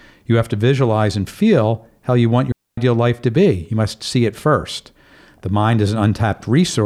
You have to visualize and feel how you want ideal life to be. You must see it first. The mind is an untapped resource